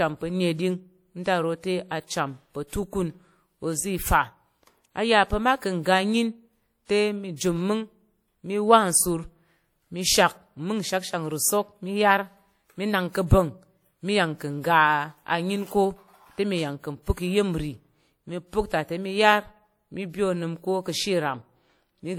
pa̱ neɗing, nda ro te acham pa̱ tukun ozi fa. A ya pa̱ mma ka̱ ngga anyin te mí jum mməng mí wa nsur mi shak mməng nshakshak nrusok mi yar mí nang ka̱ ba̱ng mí yar ki ga anyin ko, te mi yà ka̱ mpək iya̱m nri mi pək ta te mi yar mi bi onəm ko ka̱she iram. Mi